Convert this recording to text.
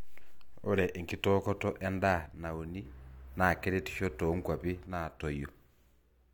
ore enkitookoto en'daa nauni naa keretisho too nkwapi naatoyio